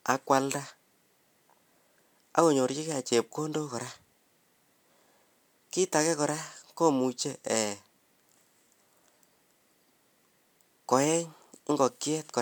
akwalda akinyorchigei chepkondok koraa kit age koraa komuche koyeny ingokiet